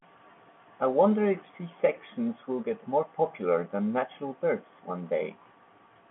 I wonder if C-sections will get more popular than natural births one day.